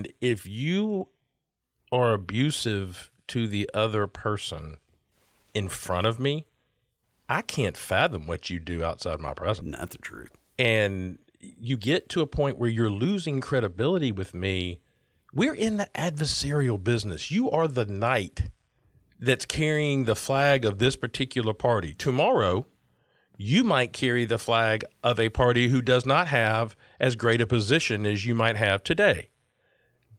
if you are abusive to the other person in front of me, I can't fathom what you do outside my presence. Isn't that the truth? And you get to a point where you're losing credibility with me. We're in the adversarial business. You are the knight that's carrying the flag of this particular party. Tomorrow, you might carry the flag of a party who does not have as great a position as you might have today.